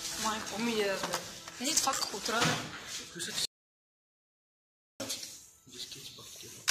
Mine. O Niet